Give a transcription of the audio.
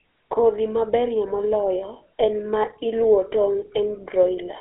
Kodhi maberie moloyo en ma iluo tong' en broiler.